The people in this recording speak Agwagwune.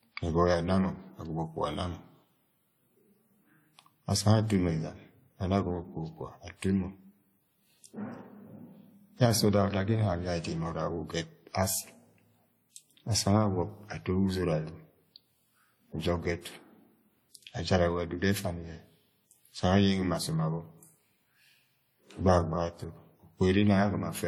ẹuoi yẹ ana mọ agọmọ okpuga ana mọ asang yẹ atum ẹlam ebani yẹ agọmọ okpugo-okpugo atum mọ yẹ asẹ ọdag-ọdag ga ínang abi adim or aula ugẹ asi asang-a-awob ato ga uzod ayọ ajog ga etu a jat awa edu du-efami ye asang ayenge ma asọm abọ gbahagbaha ato, okpuga ere inang yẹ agọmọ